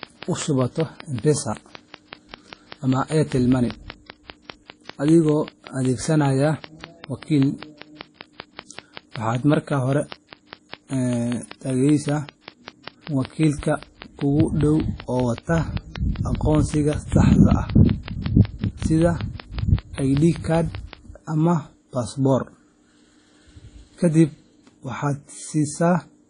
ugu shubato M-Pesa ama Airtel Money adigoo adeegsanaya wakiil, waxaad marka hore tagaysaa wakiilka kuugu dhow oo wata aqoonsigaaga saxda ah sida ID card ama baasaboor, kadib waxaad siisaa